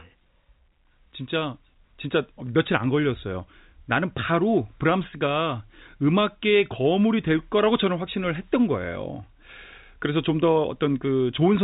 진짜 진짜 며칠 안 걸렸어요. 나는 바로 브람스가 음악계의 거물이 될 거라고 저는 확신을 했던 거예요. 그래서 좀 더 어떤 그 좋은